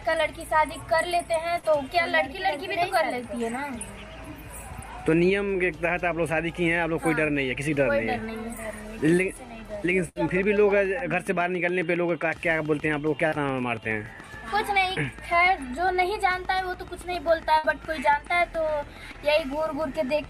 लड़का लड़की शादी कर लेते हैं तो क्या लड़की लड़की भी तो कर लेती है ना तो नियम के तहत आप लोग शादी की हैं आप लोग कोई हाँ। डर नहीं है किसी डर नहीं है लेकिन फिर भी लोग घर से बाहर निकलने पे लोग क्या बोलते हैं आप लोग क्या ताना मारते हैं कुछ नहीं खैर जो नहीं जानता है वो तो कुछ नहीं बोलता है बट कोई जानता है तो यही घूर घूर के देखते हैं